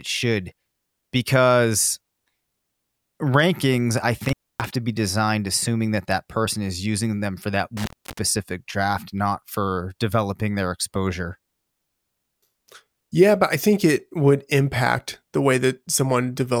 should because rankings, I think, have to be designed assuming that that person is using them for that specific draft, not for developing their exposure. Yeah, but I think it would impact the way that someone develops